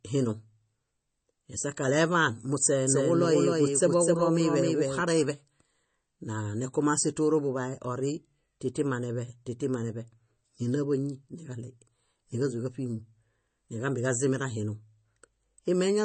hinum. Asakaleḃaan muśe níġuloli kuśeḃuġo ġuromiiḃe ġuxareiḃe. Naaneekomase tóro buḃae orii titiman eḃe, titiman eḃe. nánaḃañi niġaley níġaźaniġamiimu, niġambeġazimera hinum. Imeñazime